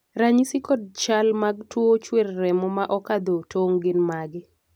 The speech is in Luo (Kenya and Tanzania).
ranyisi kod chal mag tuo chuer remo ma okadho tong' gin mage?